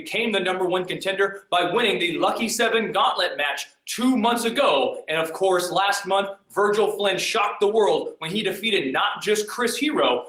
became the number one contender by winning the Lucky 7 Gauntlet match two months ago. And of course, last month, Virgil Flynn shocked the world when he defeated not just Chris Hero,